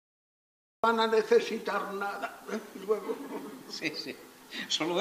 van a necesitar nada. Sí, sí. Solo